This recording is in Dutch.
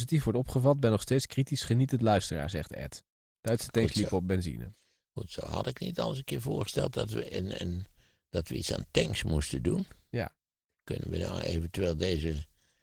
positief wordt opgevat. Ben nog steeds kritisch. Geniet het luisteraar, zegt Ed. Duitse tanks liepen op benzine. Goed zo. Had ik niet al eens een keer voorgesteld dat we, een, een, dat we iets aan tanks moesten doen? Ja. Kunnen we dan eventueel deze,